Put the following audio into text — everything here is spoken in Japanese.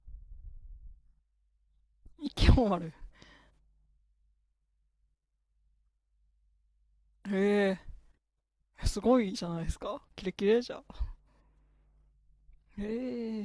息も悪い。へえ、すごいじゃないですか。キレキレじゃん。え